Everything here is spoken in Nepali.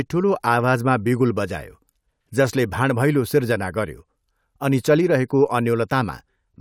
ठुलो आवाजमा बिगुल बजायो, जसले भाँडभैलो सिर्जना गर्यो अनि चलिरहेको अन्योलतामा